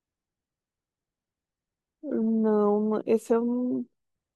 Não, esse é um,